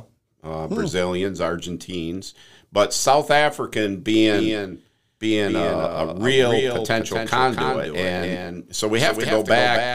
uh, hmm. Brazilians, Argentines, but South African being being a, a real potential conduit, and so we have to go back